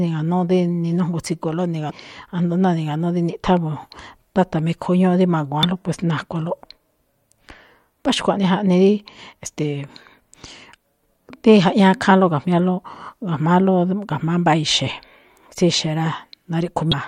ni̱ga̱nú dí ninújngoo tsigualóꞌ, ni̱ga̱nú ajndo náa ni̱ga̱nú dí niꞌthán ana̱ꞌlóꞌ táta̱ mikhuíí ñúú dí magua̱ánlóꞌ, pues nakualóꞌ. Mbá xkuaꞌnii jaꞌnii dí, e̱ste̱e̱, dí jaꞌñáá kháánlóꞌ gajmiálóꞌ, ga̱jma̱álóꞌ ga̱jma̱á mbá ixe̱. Tsí exe̱ rá, nariꞌkh ja,